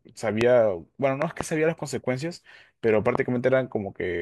sabía, bueno, no es que sabía las consecuencias, pero prácticamente eran como que